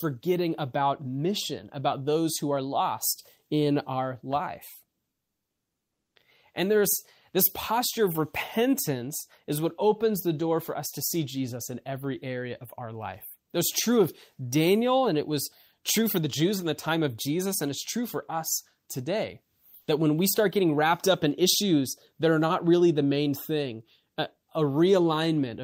forgetting about mission, about those who are lost in our life. And there's this posture of repentance is what opens the door for us to see Jesus in every area of our life. It was true of Daniel, and it was true for the Jews in the time of Jesus, and it's true for us today. That when we start getting wrapped up in issues that are not really the main thing, a, a realignment